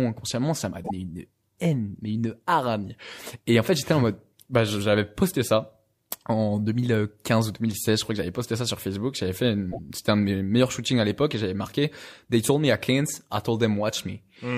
ou inconsciemment, ça m'a donné une haine mais une hargne. Et en fait j'étais en mode bah j'avais posté ça en 2015 ou 2016, je crois que j'avais posté ça sur Facebook. J'avais fait, c'était un de mes meilleurs shootings à l'époque et j'avais marqué They told me I can't, I told them watch me. Hmm.